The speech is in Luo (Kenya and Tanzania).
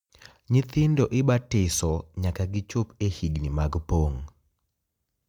Nyithindo ibatiso nyaka gichop e higni mag pong`.